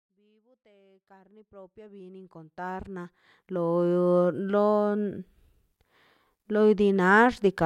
vivo de karne propia binen contarnaꞌ lo lo loi di naxtikan